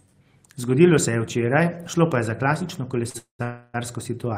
Zgodilo se je včeraj, šlo pa je za klasično kolesarsko